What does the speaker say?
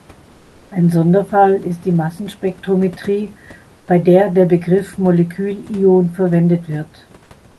Ein Sonderfall ist die Massenspektrometrie, bei der der Begriff "Molekül-Ion" verwendet wird.